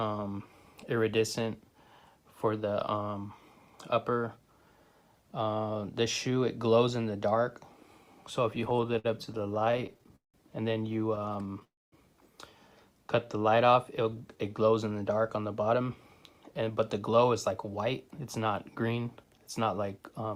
um, iridescent for the um, upper. Uh, the shoe, it glows in the dark. So if you hold it up to the light and then you um, cut the light off, it it glows in the dark on the bottom. And, but the glow is like white. It's not green. It's not like um,